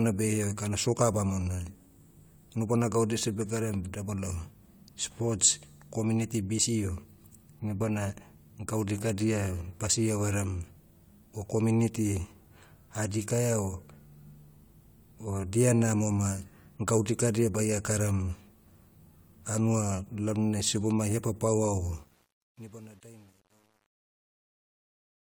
baie ekana soccer bamona. Unubana gaudia seh begaraiam dabalao, sports community busy o, nibana, gau dikadia, basi evaram. O community, hadikaia o, o dia namo ma, gau dikadia baia karam, hanua lalonai sibomai hepapauau, nibana dainai lau nauram baina la jamaica